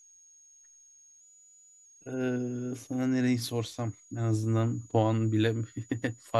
Ee, sana nereyi sorsam en azından puan bile